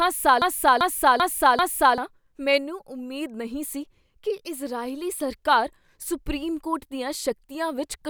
ਸਾਲਾਂ ਤਰ੍ਹਾਂ ਮੈਨੂੰ ਉਮੀਦ ਨਹੀਂ ਸੀ ਕੀ ਇਜ਼ਰਾਈਲੀ ਸਰਕਾਰ ਸੁਪਰੀਮ ਕੋਰਟ ਦੀਆਂ ਸ਼ਕਤੀਆਂ ਵਿੱਚ